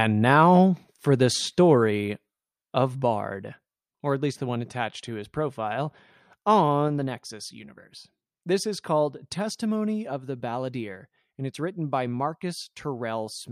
And now for the story of Bard, or at least the one attached to his profile, on the Nexus universe. This is called Testimony of the Balladeer, and it's written by Marcus Terrell